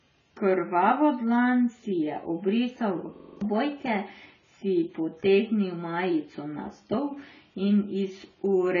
Krvavo dlan si je obrisal v kavbojke, si potegnil majico navzdol in iz